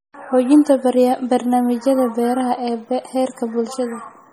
Xoojinta barnaamijyada beeraha ee heerka bulshada.